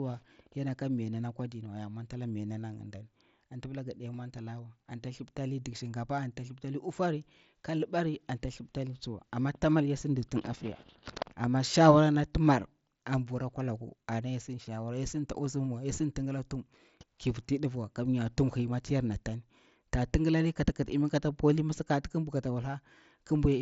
ya ɗiya naka mayana na kwa din wa, ya mwantala miyana na ngindani. Anta pila gade mwantuwa, anta thiptali ndiki shinkafa, ka ufari, ka libari, tin ta mal anti ya sida tun a fiya, amma shawara nati mar an vura akwai laku, shanga su than thiptali, ta tingilali lidi, kata jikti tuhum, kata viti imi, tsan thliptali taa nthus, mi ik puyi